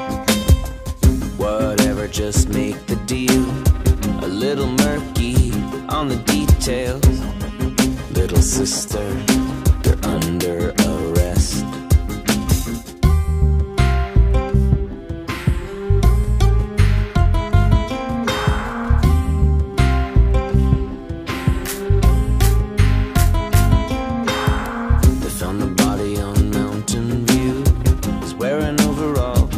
Whatever, just make the deal little murky on the details. Little sister, you're under arrest. They found the body on Mountain View. He's wearing overalls,